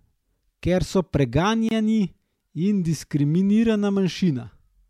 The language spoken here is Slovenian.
Ker so preganjani in diskriminirana manjšina.